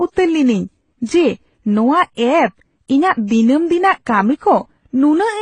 ᱩᱛᱟᱹᱨ ᱞᱤᱱᱟᱹᱧ ᱡᱮ ᱱᱚᱶᱟ ᱮᱹᱯᱷ ᱤᱧᱟᱹᱜ ᱫᱤᱱᱟᱹᱢ ᱫᱤᱱᱟᱜ ᱠᱟᱹᱢᱤᱠᱚ ᱱᱩᱱᱟᱹᱜᱼᱮ